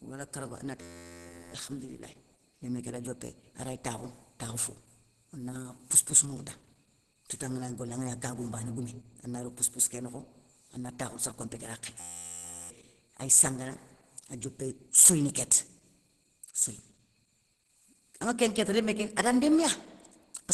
wala kargo, anati alkhamdourilay lémé kédé adiopé aray takhounou takhou fo, ana pousse pousse mourou da, surtout angana gni golignana anganagna kagoumbané goumé, ana ro pousse pousse ké nokho, ana takhoundi sorkompé ké rakhé, ay sangana, adiopé soyini kéta, asoye. Angatou kén rémé ké ada ndéméya,